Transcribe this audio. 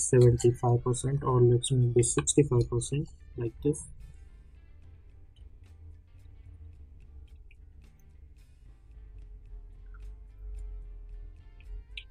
75 percent or let's make this 65 percent like this